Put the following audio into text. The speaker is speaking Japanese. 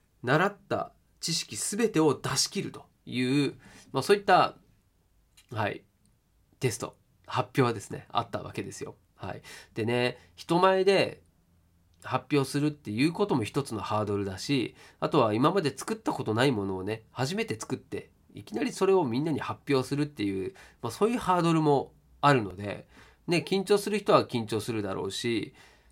習った知識全てを出し切るという、まあ、そういった、はい、テスト発表はですねあったわけですよ。はい、でね人前で発表するっていうことも一つのハードルだしあとは今まで作ったことないものをね初めて作っていきなりそれをみんなに発表するっていう、まあ、そういうハードルもあるので、ね、緊張する人は緊張するだろうし